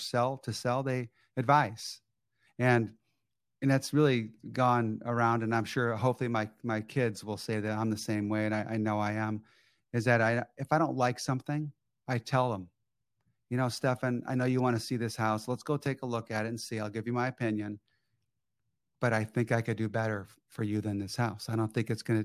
sell to sell; they advise, and and that's really gone around. And I'm sure, hopefully, my my kids will say that I'm the same way, and I, I know I am. Is that I if I don't like something, I tell them you know, Stefan, I know you want to see this house. Let's go take a look at it and see. I'll give you my opinion. But I think I could do better for you than this house. I don't think it's gonna